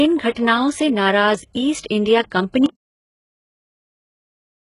इन घटनाओं से नाराज़ ईस्ट इंडिया कंपनी